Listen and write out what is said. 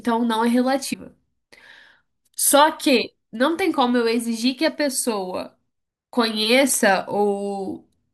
então não é relativa. Só que não tem como eu exigir que a pessoa conheça ou